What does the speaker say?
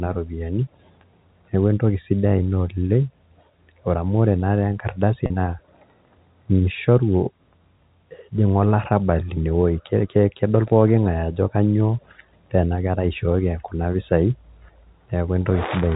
ropiyiani neeku entoki sidai ina oleng' amu ore naatoi enkardasi naa mishoru ejing' olarrabal inewueji, kedol pooki ng'ae ajo kainyioo paa ena kerai ishooki kuna pisaai, neeku entoki sidai